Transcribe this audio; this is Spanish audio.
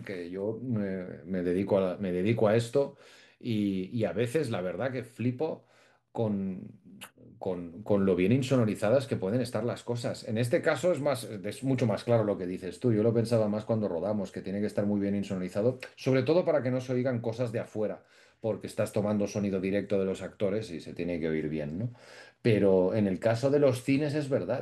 que yo me, me dedico a, me dedico a esto y, y a veces la verdad que flipo con, con, con lo bien insonorizadas que pueden estar las cosas. En este caso es más, es mucho más claro lo que dices tú. Yo lo pensaba más cuando rodamos, que tiene que estar muy bien insonorizado, sobre todo para que no se oigan cosas de afuera, porque estás tomando sonido directo de los actores y se tiene que oír bien, ¿no? Pero en el caso de los cines es verdad,